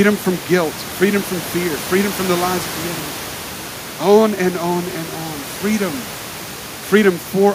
from guilt, freedom from fear, freedom from the lies of the enemy. On and on and on. Freedom. Freedom for